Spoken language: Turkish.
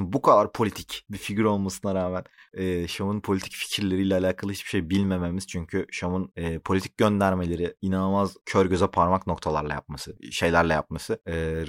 bu kadar politik bir figür olmasına rağmen e, Şam'ın politik fikirleriyle alakalı hiçbir şey bilmememiz. Çünkü Şam'ın e, politik göndermeleri inanılmaz kör göze parmak noktalarla yapması, şeylerle yapması. E,